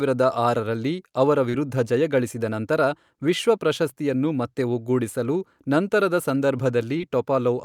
ಸಾವಿರದ ಆರರಲ್ಲಿ, ಅವರ ವಿರುದ್ಧ ಜಯಗಳಿಸಿದ ನಂತರ, ವಿಶ್ವ ಪ್ರಶಸ್ತಿಯನ್ನು ಮತ್ತೆ ಒಗ್ಗೂಡಿಸಲು ನಂತರದ ಸಂದರ್ಭದಲ್ಲಿ ಟೊಪಾಲೋವ್